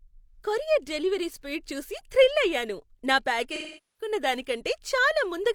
Courier delivery speed చూసి thrill అయ్యాను. నా ప్యాకేజీ దానికంటే చాలా ముందుగా